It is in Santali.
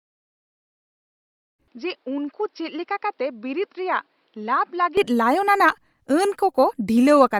ᱤᱧ ᱵᱟᱹᱧ ᱥᱟᱦᱟᱣ ᱫᱟᱲᱮᱭᱟᱜᱼᱟ ᱡᱮ ᱩᱱᱠᱩ ᱪᱮᱫᱞᱮᱠᱟ ᱠᱟᱛᱮ ᱵᱤᱨᱤᱫ ᱨᱮᱭᱟᱜ ᱞᱟᱵᱷ ᱞᱟᱹᱜᱤᱫ ᱞᱟᱭᱚᱝ ᱟᱱᱟᱜ ᱟᱹᱱ ᱠᱚᱠᱚ ᱰᱷᱤᱞᱟᱹᱣ